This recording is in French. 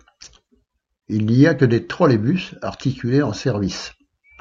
Il n'y a que des trolleybus articulés en service.